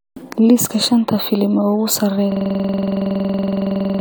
liiska shanta filim ee ugu sareeya